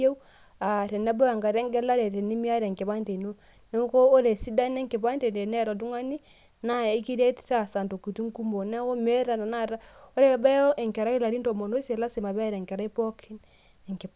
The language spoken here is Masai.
tenebau enkata engelare ,neaku ore esidano enkipande eneeta oltungani na ekintaas ntokitin kumok .ore pebaya enkerai ilarin tomon oisiet lazima leeta enkipande pookin